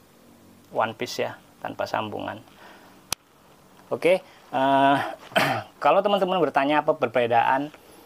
one piece ya tanpa sambungan oke okay, uh, eh, kalau teman-teman bertanya apa perbedaan